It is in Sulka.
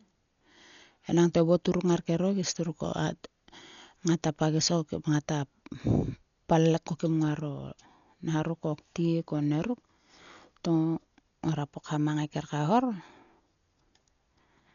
Enangte o votu ruk ngar kero gis ruk ngata pagis ngota pallek ko kim o nharok. o ktiek onieruk. To ngora pokham a ngaiker ka hor.